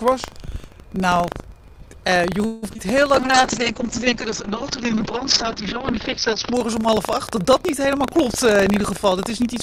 was? Nou, eh, je hoeft niet heel lang na te denken om te denken dat een auto die in de brand staat, die zo in de fik staat, s morgens om half acht, dat dat niet helemaal klopt eh, in ieder geval. Dat is niet iets